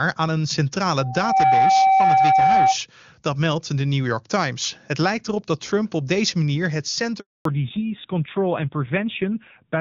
aan een centrale database van het Witte Huis. Dat meldt de New York Times. Het lijkt erop dat Trump op deze manier het Center for Disease Control and Prevention